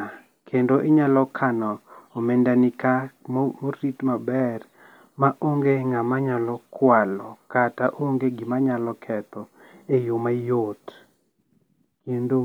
kendo inyalo kano omenda ni kaa morit maber ma onge ng'ama nyalo kwalo kata onge gima nyalo ketho e yo mayot kendo